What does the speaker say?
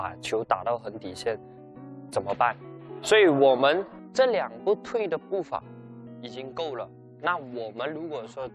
把球打到很底线，怎么办？”所以，我们这两步退的步伐已经够了。那我们如果说